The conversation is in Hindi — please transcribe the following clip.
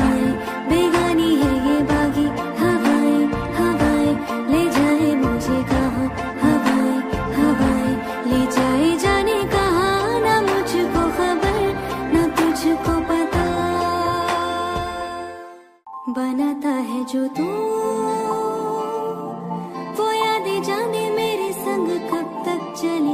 हवाएं बेगानी है ये बागी हवाएं हवाएं ले जाए मुझे कहा हवाएं हवाएं ले जाए जाने कहा ना मुझको खबर ना तुझको पता बनाता है जो तू